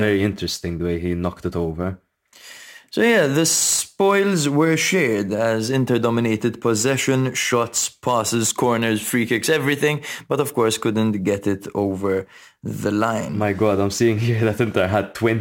very interesting the way he knocked it over. So, yeah, this Spoils were shared as Inter dominated possession, shots, passes, corners, free kicks, everything, but of course couldn't get it over the line. My God, I'm seeing here that Inter had